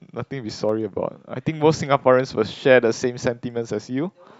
nothing to be sorry about I think most Singaporeans will share the same sentiments as you